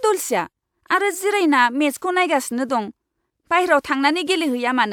अलसिया आरो जिरायना मेचखौ नायगासिनो दं? बायह्रायाव थांनानै गेलेहैया मानो?